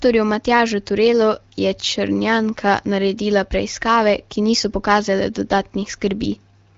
doktorju Matjažu Turelu je Črnjanka naredila preiskave, ki niso pokazale dodatnih skrbi.